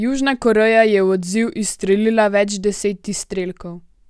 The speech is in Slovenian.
Južna Koreja je v odziv izstrelila več deset izstrelkov.